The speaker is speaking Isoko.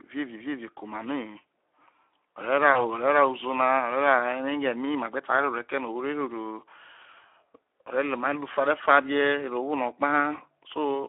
evne ke oma mai hi o re raha uzou na ore raha areghe mama gbe sai roro eke na ohwo re roro ho ore lelei omairu farie farie roho ohwo no ogba hazo